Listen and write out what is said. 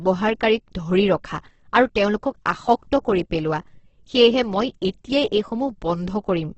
ব্যৱহাৰকাৰীক ধৰি ৰখা আৰু তেওঁলোকক আসক্ত কৰি পেলোৱা সেয়েহে মই এতিয়াই এইসমূহ বন্ধ কৰিম